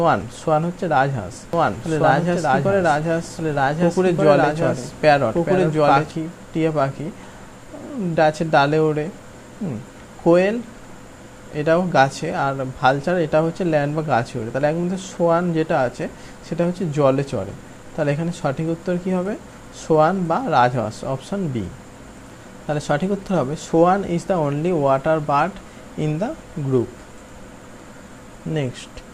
Schwann Schwann হচ্ছে রাজহাঁস তাহলে রাজহাঁস কী করে রাজহাঁস পুকুরে জলে চড়ে প্যারট প্যারট পাখি টিয়া পাখি গাছের ডালে ওড়ে কোয়েল এটাও গাছে আর ভালচার এটা হচ্ছে ল্যান্ড বা গাছে ওড়ে তাহলে একমধ্যে সোয়ান যেটা আছে সেটা হচ্ছে জলে চড়ে তাহলে এখানে সঠিক উত্তর কি হবে সোয়ান বা রাজহাঁস অপশান বি তাহলে সঠিক উত্তর হবে swan is the only water bird in the group next